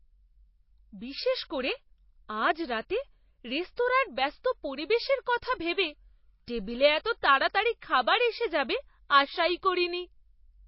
বিশেষ করে আজ রাতে রেস্তোরাঁর ব্যস্ত পরিবেশের কথা ভেবে টেবিলে এত তাড়াতাড়ি খাবার এসে যাবে আশাই করিনি!